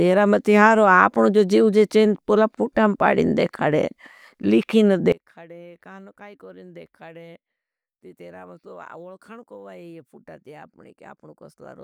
तेरा में तीहारों, आपनों जो जीव जे चे पुरा पुटां पाड़े देखाए। लिखिन देखाए, कहान काई कोरिं देखाए, ती तेरा में सूब वल्खन को वाई ये पुटां ती आपनी, कि आपनों कोसला